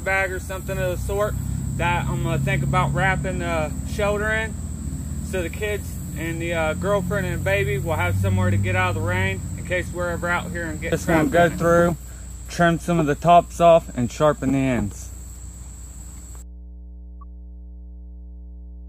bag or something of the sort that I'm gonna think about wrapping the shelter in so the kids and the uh, girlfriend and the baby will have somewhere to get out of the rain case we're ever out here and get Just going to go through, trim some of the tops off, and sharpen the ends.